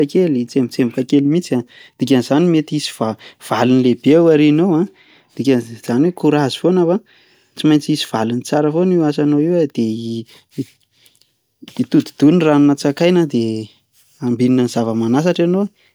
kely, tsembotsemboka kely mihintsy an, dikany izany mety hisy va- valiny lehibe ao aoriana ao an, dika- izany hoe korazy foana fa tsy maintsy hisy valiny tsara foana io asanao io e, de hitodidoha ny rano nantsakaina dia ho ambinina amin'ny zava-manasatra ianao e!